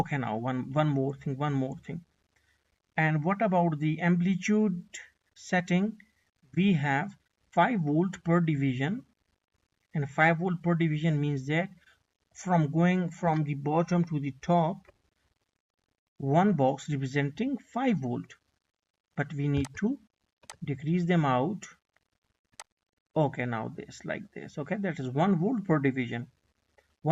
okay now one one more thing one more thing and what about the amplitude setting we have 5 volt per division and 5 volt per division means that from going from the bottom to the top one box representing 5 volt but we need to decrease them out okay now this like this okay that is 1 volt per division